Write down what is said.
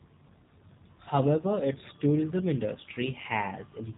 However, its tourism industry has